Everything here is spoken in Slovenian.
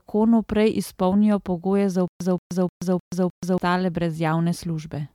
zakonu prej izpolnijo pogoje za ostale brez javne službe.